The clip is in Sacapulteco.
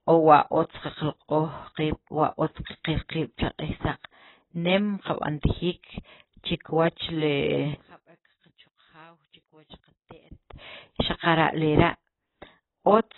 ewa otz qaloq'oj qiib' wa otz qaqil qiib' chaq'ij saq nem qab'antajiik chikiwach jab'ek chu qajaw chi kawach qatet' xaqara' lera' otz